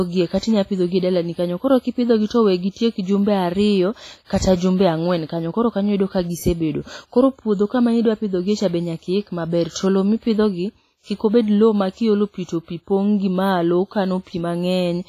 gie, katinya pidho gi e dala ni kanyo. Koro kipidhogi to we gitiek jumbe ariyo kata jumbe ang'wen kanyo. Koro kanyo yudo ka gisebedo, koro kanyo yudo ka gise bedo. Koro puodho kama idwa pidho gie cha be nyaki ik maber. To lo mipidho gi, kik obed lo ma kiolo pi to pi pong' gi malo, kano pi mang'eny.